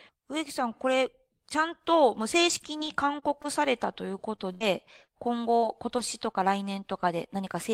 植木さん、これ、ちゃんともう正式に勧告されたということで、今後、今年とか来年とかで何か製